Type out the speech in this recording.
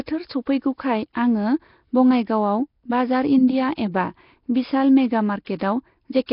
बोथोर सौफैगौखाय आङो बङाइगावआव बाजार इण्डिया एबा बिशाल मेगा मार्केटाव जेकेट